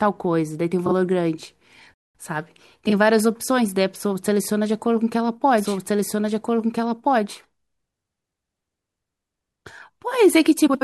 tal coisa. Daí tem um valor grande, sabe? Tem várias opções, daí a pessoa seleciona de acordo com o que ela pode. Pois é que, tipo, eu acho